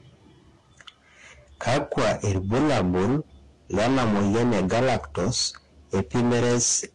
kakua irbulabol lena moyian e Galactose epimerase